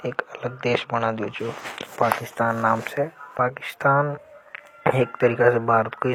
एक अलग देश बना दियो छो पाकिस्तान नाम से